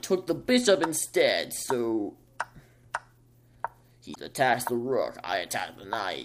took the bishop instead, so he attacks the rook. I attack the knight.